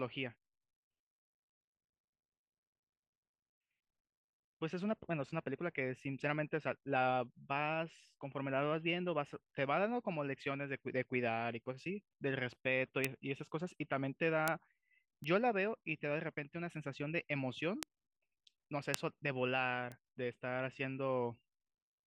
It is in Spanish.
trilogía. Pues es una, bueno, es una película que sinceramente, o sea, la vas, conforme la vas viendo, vas, te va dando como lecciones de, cu- de cuidar y cosas así, del respeto y, y esas cosas, y también te da, yo la veo y te da de repente una sensación de emoción, no sé, eso de volar, de estar haciendo